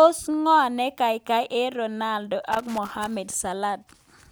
Tos ngo ne kaikai eng Ronaldo ak Mohamed Salah?